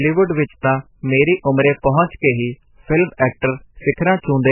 Hollywood ਵਿਚ ਤਾਂ ਮੇਰੀ ਉਮਰੇ ਪਹੁੰਚ ਕੇ ਹੀ ਫਿਲਮ ਐਕਟਰ ਸਿਖਰਾਂ ਛੁੰਹਦੇ